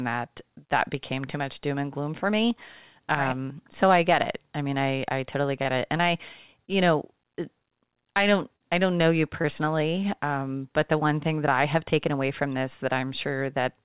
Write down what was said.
that, that became too much doom and gloom for me. Um, right. So I get it. I mean, I, I totally get it. And I, you know, I don't I don't know you personally, um, but the one thing that I have taken away from this that I'm sure that